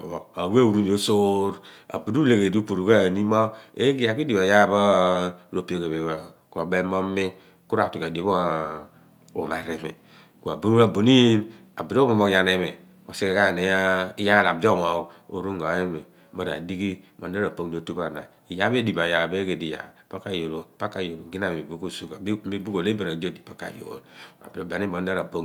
ku a budi ulegheri upurughaan ni mo eeghe kuidighibo iyaar pho ropeegh bo epheegh pho eepho ku mi abem mo mi kuraatughian ghan dio pho umaar bo imi kua buniin abulo upjo moghian imi usighe ghaani iyaar lo a bidi ommogh oru ungo imi ubnei imi mo radighi mo na r'apoogh ni otu pho ana iyaar pho edighi bo iyaar pho pa kaayoor oghinaam bin ku sughe mi bin kuolebirioony di odi pa ka yoor ubeniimi mo na ra poogh